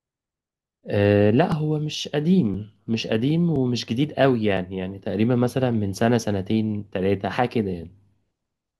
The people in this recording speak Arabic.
أه لا هو مش قديم مش قديم ومش جديد قوي يعني يعني تقريبا مثلا من سنة سنتين تلاتة حاجة كده يعني